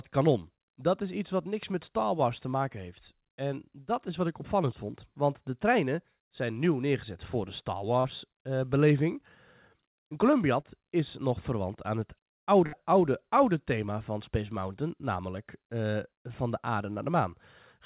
dat kanon dat is iets wat niks met Star Wars te maken heeft. En dat is wat ik opvallend vond. Want de treinen zijn nieuw neergezet voor de Star Wars-beleving. Eh, uh, is nog verwant aan het oude, oude, oude thema van Space Mountain. Namelijk eh, van de aarde naar de maan.